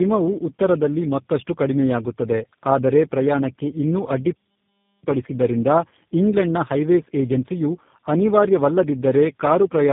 ಹಿಮವು ಉತ್ತರದಲ್ಲಿ ಮತ್ತಷ್ಟು ಕಡಿಮೆಯಾಗುತ್ತದೆ ಆದರೆ ಪ್ರಯಾಣಕ್ಕೆ ಇನ್ನೂ ಅಡ್ಡಿಪಡಿಸಿದ್ದರಿಂದ ಇಂಗ್ಲೆಂಡ್ನ ಹೈವೇಸ್ ಏಜೆನ್ಸಿಯು, ಅನಿವಾರ್ಯವಲ್ಲದಿದ್ದರೆ ಕಾರು ಪ್ರಯಾಣ